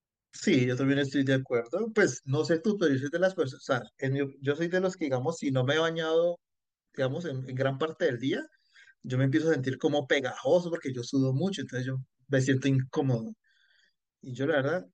Sí, yo también estoy de acuerdo. Pues no sé tú, pero yo soy de las personas, o sea, en mi- yo soy de los que, digamos, si no me he bañado, digamos, en, en gran parte del día, yo me empiezo a sentir como pegajoso porque yo sudo mucho, entonces yo me siento incómodo. Y yo, la verdad,